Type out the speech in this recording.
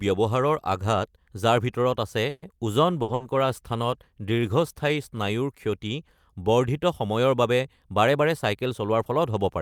ব্যৱহাৰৰ আঘাত, যাৰ ভিতৰত আছে ওজন বহন কৰা স্থানত দীৰ্ঘস্থায়ী স্নায়ুৰ ক্ষতি, বৰ্ধিত সময়ৰ বাবে বাৰে বাৰে চাইকেল চলোৱাৰ ফলত হ'ব